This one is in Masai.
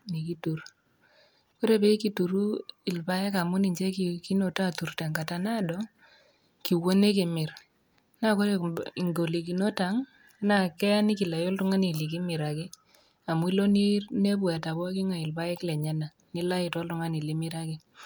nikitur, ore pekitur irpaek amu ninche kitur tenkata naado kipuo nikimir naa ore ngolikinot aang naa keya nikilayu oltungani likimiraki ,amu ilo ninepu eeata pookingae irpaek lenyenak nilau taa oltungani limiraki,